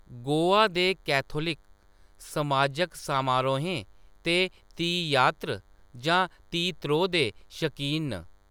गोवा दे कैथोलिक समाजक समारोहें ते तीयात्र जां तीत्रो दे शकीन न।